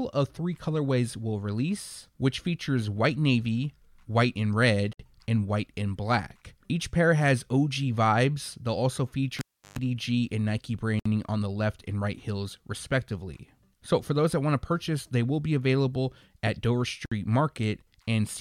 of three colorways will release, which features white navy, white and red, and white and black. Each pair has OG vibes. They'll also feature CDG and Nike branding on the left and right hills, respectively. So for those that want to purchase, they will be available at Dover Street Market and